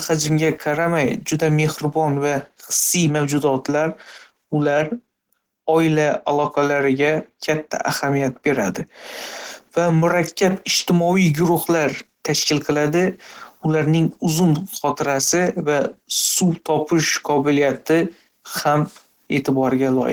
hajmiga qaramay, juda mehribon va hissiy mavjudotlar. Ular oila aloqalariga katta ahamiyat beradi va murakkab ijtimoiy guruhlar tashkil qiladi. Ularning uzun xotirasi va suv topish qobiliyati ham e’tiborga